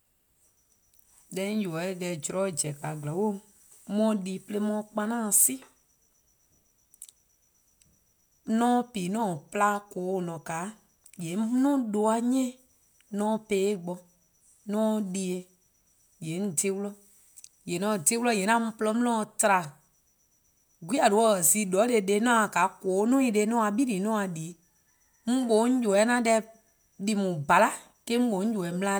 Deh 'on ybeh-a :mor zorn zen zorn bo 'on 'ye-a di 'de 'on 'ye-a 'de zorn-dih 'si,:. or 'on pi 'an-a' plaa' :koo: :or :ne-a 'o, :yee' 'on 'duo: duh-a 'ni 'on po-eh 'de en bo 'de 'an di-ih, :yee' 'on :dhe-dih. :yee :mor 'on :dhe-dih :yee' 'an mu :porluh 'di-dih :tba. :mor 'gwie: 'yluh bo :taa zi 'on :se-a :koo: 'duo: 'i :ne :dele-ka 'on se-uh-a di-', 'on :mlor 'on ybeh-a deh :bhala' or-: 'on ybeh mla-'